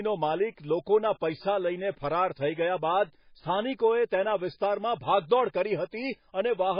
માલિક લોકોના પૈસા લઈને ફરાર થઈ ગયા બાદ સ્થાનિકોએ તેના વિસ્તારમાં ભાગદોડ કરી હતી અને